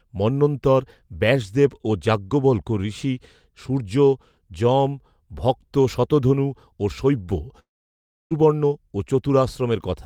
মন্বন্তর, ব্যাসদেব ও যাজ্ঞবল্ক্য ঋষি, সূর্য, যম, ভক্ত শতধনু ও শৈব্য, চতুর্বর্ণ ও চতুরাশ্রমের কথা